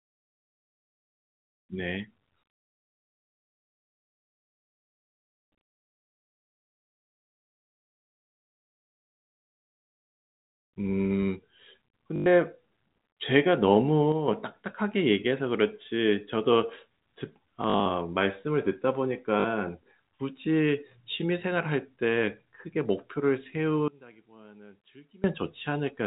네. 음, 근데 제가 너무 딱딱하게 얘기해서 그렇지, 저도 듣, 어, 말씀을 듣다 보니까 굳이 취미 생활할 때 크게 목표를 세운다기보다는 즐기면 좋지 않을까